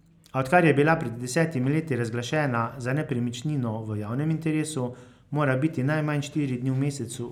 A odkar je bila pred desetimi leti razglašena za nepremičnino v javnem interesu, mora biti najmanj štiri dni v mesecu